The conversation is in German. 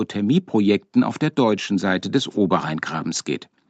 Geothermieprojekten auf der deutschen Seite des Oberrheingrabens geht.